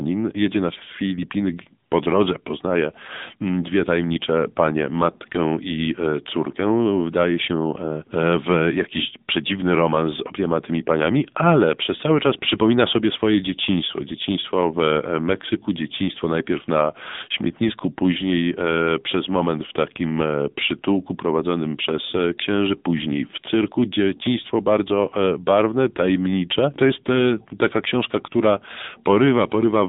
jedzie na Filipiny po drodze poznaje mm, dwie tajemnicze panie, matkę i e, córkę. Wdaje się e, e, w jakiś przedziwny romans z obiema tymi paniami, ale przez cały czas przypomina sobie swoje dzieciństwo. Dzieciństwo w Meksyku, dzieciństwo najpierw na śmietnisku, później przez moment w takim przytułku prowadzonym przez księży, później w cyrku. Dzieciństwo bardzo barwne, tajemnicze. To jest taka książka, która porywa, porywa